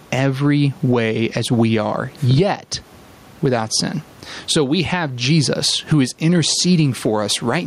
every way as we are, yet without sin. So we have Jesus who is interceding for us right